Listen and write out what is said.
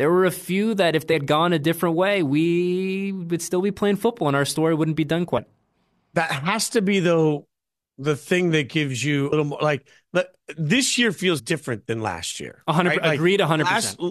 there were a few that if they had gone a different way, we would still be playing football, and our story wouldn't be done quite yet that has to be though the thing that gives you little more like this year feels different than last year. 100 right? like, agreed 100%. Last,